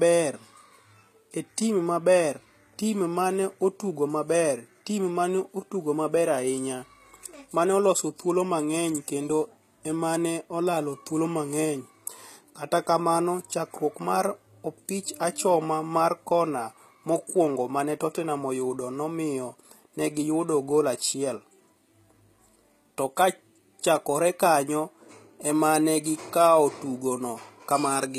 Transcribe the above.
maber] ee tim maber, tim mane otugo maber, timu mane otugo maber ahinya, mane oloso thuolo mang'eny kendo emane olalo thuolo mang'eny, kata kamano chakruok mar mpich achoma mar kona mokuongo mane Tottenham oyudo nomiyo negi yudo gol achiel. To kochakore kanyo emanegi kawo tugo no kamargi.